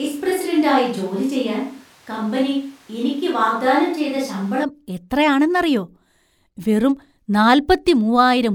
Vice president ആയി ജോലി ചെയ്യാൻ കമ്പനി എനിക്ക് വാഗ്ദാനം ചെയ്ത ശമ്പളം എത്രയാണെന്നറിയോ? വെറും നാല്പത്തിമൂവായിരം